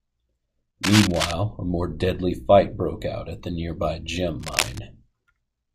Meanwhile, a more deadly fight broke out at the nearby Gem mine.